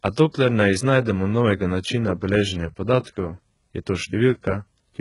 A dokler ne iznajdemo novega načina beleženja podatkov, je to številka, ki